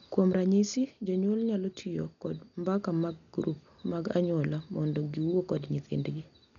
Kuom ranyisi, jonyuol nyalo tiyo kod mbaka mag grup mag anyuola mondo giwuo kod nyithindgi .